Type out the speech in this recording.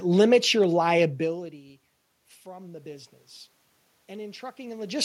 limits your liability from the business. And in trucking and logistics,